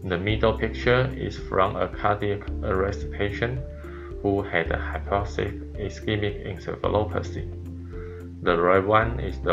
The middle picture is from a cardiac arrest patient who had a hypoxic ischemic encephalopathy. The right one is the